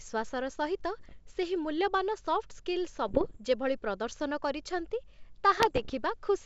ବିଶ୍ୱାସର ସହିତ ସେହି ମୂଲ୍ୟବାନ ସଫ୍ଟ୍ ସ୍କିଲ୍‌ସବୁ ଯେଭଳି ପ୍ରଦର୍ଶନ କରିଛନ୍ତି ତାହା ଦେଖିବା